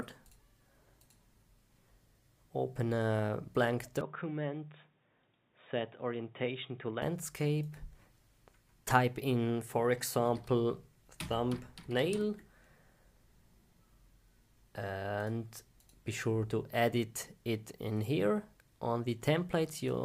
Open a blank document, set orientation to landscape, type in, for example, thumbnail, and be sure to edit it in here on the templates you